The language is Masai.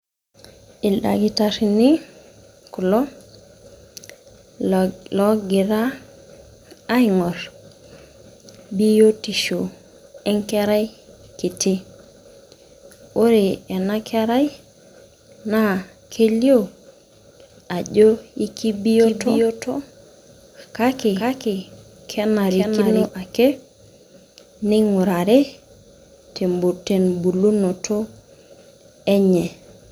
Ildakitarini kulo oogira aingoru biotisho enkerai kinyi. ore ena kerai. kelioo ajo ekibioto kake, kenarikino ake ningurari tebulunoto enye.